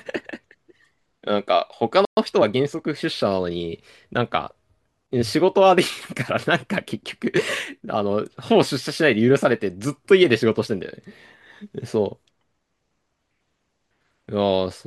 なんか、他の人は原則出社なのに、なんか、仕事はできるから、なんか結局あの、ほぼ出社しないで許されて、ずっと家で仕事してんだよね。そう。ああ、